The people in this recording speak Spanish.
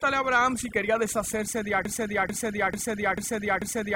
a Abraham si quería deshacerse de Agar. Vamos